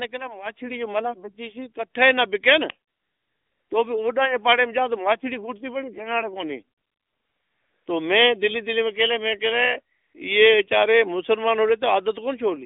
اے کہ مچھڑی ملاح ویچیں سیں کڈہیں ناں بکے تو اوڈاں نی پاڑے میں جا تو مچھڑی کھٹی پڑی تو میں دلی دل میں کہیلا کہ ایئے وچارے مسلمان عادت کونی چھوڑی